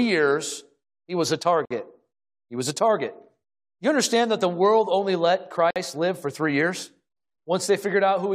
years, he was a target. He was a target. You understand that the world only let Christ live for three years? Once they figured out who